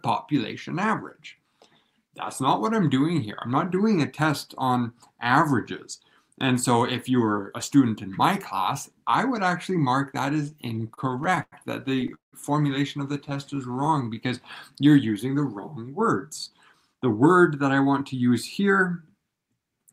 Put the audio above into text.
population average. That's not what I'm doing here. I'm not doing a test on averages. And so if you were a student in my class, I would actually mark that as incorrect, that the formulation of the test is wrong because you're using the wrong words. The word that I want to use here